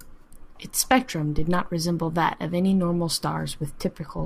Its spectrum did not resemble that of any normal stars with typical